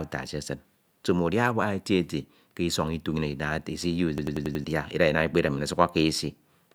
utasi esin so mme udia awak eti eti k’Isọñ Itu nnyin amade nte isi usede Idia Inam Ikpa Idem nte isi usede Idia Ida Inam Ikpa Idem nnyin osak aka isi,